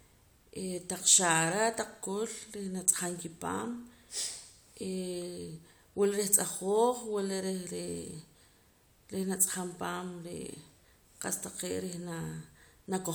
ee tan xaara taq kul reh natz'ajam kipaam wula reh tz'ajooj wula reh ree' reh natz'ajam paam ree' qa'sa taqee' reh naa nakojom